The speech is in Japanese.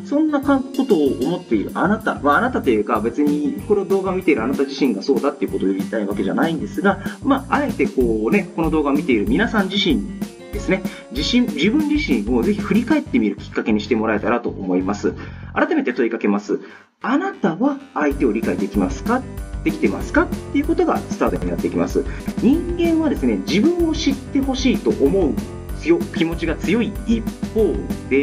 そんなことを思っているあなた、まあ、あなたというか別にこの動画を見ているあなた自身がそうだっていうことを言いたいわけじゃないんですが、まあ、あえてこう、ね、この動画を見ている皆さん自身ですね自身自分自身をぜひ振り返ってみるきっかけにしてもらえたらと思います改めて問いかけますあなたは相手を理解できますかできてますかっていうことがスタートになってきます人間はですね自分を知ってほしいと思う強気持ちが強い一方